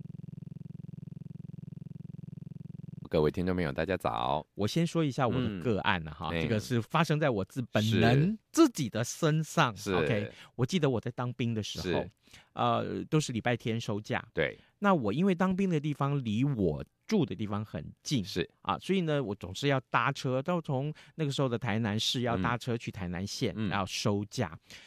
各位听众朋友大家早。我先说一下我的个案了哈，这个是发生在我自本人自己的身上。OK，我记得我在当兵的时候。呃，都是礼拜天收假。对，那我因为当兵的地方离我住的地方很近，是啊，所以呢，我总是要搭车到从那个时候的台南市要搭车去台南县，然后收假，